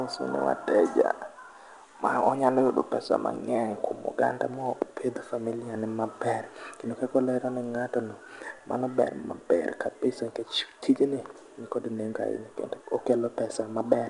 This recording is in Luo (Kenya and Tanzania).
ouso ne wateja ma onyalo yudo pesa mangeny kuom oganda mopidh familia ne maber kendo kakolero ne ngato no mano ber, ber kabisa nikech tijni nikod nengo ahinya, okelo pesa maber